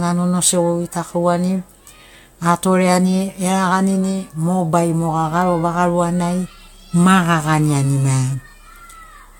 segu gitakauani atoreani eraganini mo bai moga garo vaga ruanai ma gaganiani maea